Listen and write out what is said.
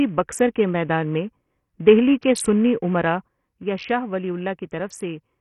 بکسر کے میدان میں دہلی کے سنی امرا یا شاہ ولی اللہ کی طرف سے